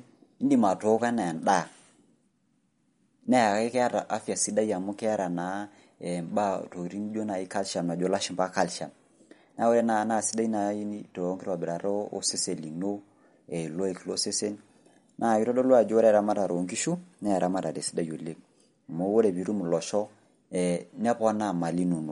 indim atooko anaa endaa naake keata afya sidai amu keata naa mbaa ntokitin nijo nai calcium najo lashumba  calcium. Naa ore naa nai sidai nai tonkitobirat osesen lino loik losesen naa eitodolu ajo ore eramatare oonkishu neeramatare sidai oleng' amu ore pitum ilosho neponaa imali inonok